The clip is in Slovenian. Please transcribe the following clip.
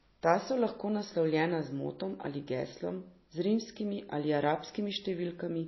Ta so lahko naslovljena z motom ali geslom, z rimskimi ali arabskimi številkami,